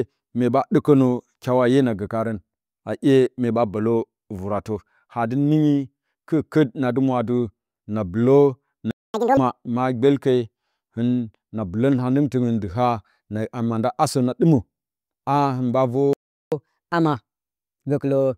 mye ɓa turn ɗɨkə nə kyawaye e na gə kaarə a 'ye mee ɓaa bələ vɨratə ha adɨ nɨnyi kɨrkɨr nadɨ mwa adɨ na bɨlə nagi ndoma, maa gbyel ke hɨn na bɨlən hanɨngtɨngɨn dɨ haana ma nda asə na dɨimə a